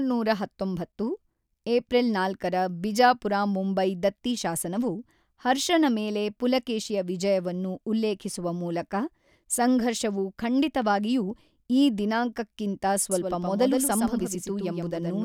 ಆರುನೂರ ಹತೊಂಬತ್ತು, ಏಪ್ರಿಲ್ ನಾಲ್ಕರ ಬಿಜಾಪುರ-ಮುಂಬೈ ದತ್ತಿ ಶಾಸನವು, ಹರ್ಷನ ಮೇಲೆ ಪುಲಕೇಶಿಯ ವಿಜಯವನ್ನು ಉಲ್ಲೇಖಿಸುವ ಮೂಲಕ ಸಂಘರ್ಷವು ಖಂಡಿತವಾಗಿಯೂ ಈ ದಿನಾಂಕಕ್ಕಿಂತ ಸ್ವಲ್ಪ ಮೊದಲು ಸಂಭವಿಸಿತು ಎಂಬುದನ್ನು